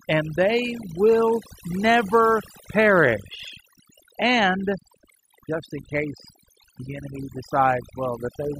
and they will never perish and just in case the enemy decides, well, that they